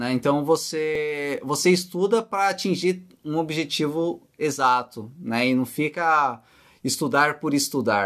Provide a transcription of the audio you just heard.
né? Então você, você estuda para atingir um objetivo exato, né? E não fica estudar por estudar,